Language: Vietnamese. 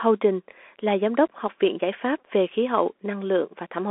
Holden là giám đốc Học viện Giải pháp về khí hậu, năng lượng và thảm họa